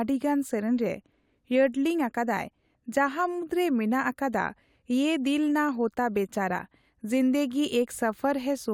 ᱟᱹᱰᱤᱜᱟᱱ ᱥᱮᱨᱮᱧ ᱨᱮ ᱤᱭᱳᱰᱞᱤᱝ ᱟᱠᱟᱫᱟᱭ, ᱡᱟᱦᱟ ᱢᱩᱫᱨᱮ ᱢᱮᱱᱟᱜ ᱟᱠᱟᱫᱟ 'ᱤᱭᱮ ᱫᱤᱞ ᱱᱟ ᱦᱳᱛᱟ ᱵᱮᱪᱟᱨᱟ, ᱡᱤᱱᱫᱮᱜᱤ ᱮᱠ ᱥᱚᱯᱷᱚᱨ ᱦᱮᱭ